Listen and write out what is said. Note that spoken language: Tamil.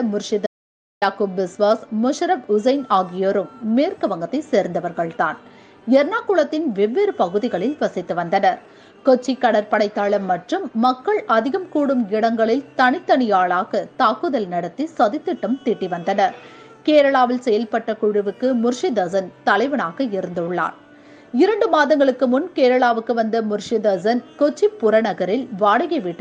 முர்ஷித் யாக்குப் பிஸ்வாஸ் முஷரப் உசைன் ஆகியோரும் மேற்கு வங்கத்தை சேர்ந்தவர்கள்தான் எர்ணாகுளத்தின் வெவ்வேறு பகுதிகளில் வசித்து வந்தனர் கொச்சி கடற்படை தளம் மற்றும் மக்கள் அதிகம் கூடும் இடங்களில் தனித்தனியாளாக தாக்குதல் நடத்தி சதித்திட்டம் தீட்டி வந்தனர் கேரளாவில் செயல்பட்ட குழுவுக்கு முர்ஷித் தலைவனாக இருந்துள்ளார் இரண்டு மாதங்களுக்கு முன் கேரளாவுக்கு வந்த முர்ஷித் கொச்சி புறநகரில் வாடகை வீட்டில்